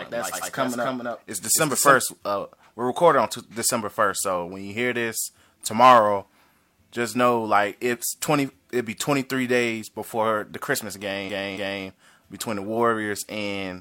one. Like that's coming up. It's December 1st. Uh we're recording on t- December 1st. So when you hear this tomorrow, just know like it's 20 it'd be 23 days before the Christmas game between the Warriors and